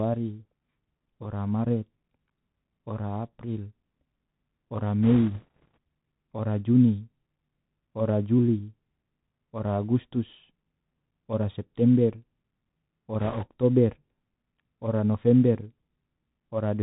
ora maret, ora april, ora mei, ora juni, ora juli, ora agustus, ora september, ora oktober, ora november, ora